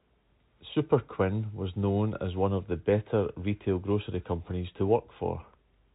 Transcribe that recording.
Superquinn was known as one of the better retail grocery companies to work for.